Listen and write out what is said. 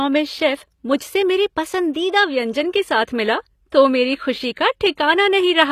में शेफ मुझसे मेरे पसंदीदा व्यंजन के साथ मिला तो मेरी खुशी का ठिकाना नहीं रहा।